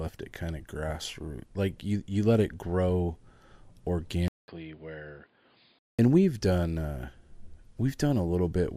left it kind of grassroots. Like you, you let it grow organically where, and we've done, uh, we've done a little bit